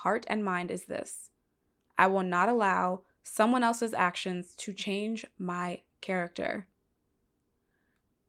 heart and mind is this I will not allow someone else's actions to change my character.